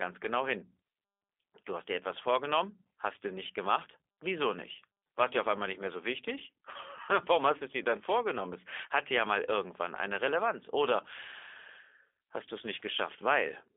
ganz genau hin. Du hast dir etwas vorgenommen, hast du nicht gemacht? Wieso nicht? War es dir auf einmal nicht mehr so wichtig? Warum hast du es dir dann vorgenommen? Es hatte ja mal irgendwann eine Relevanz. Oder hast du es nicht geschafft, weil